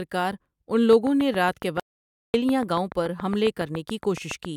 کار ان لوگوں نے رات کے بیلیاں گاوں پر حملے کرنے کی کوشش کی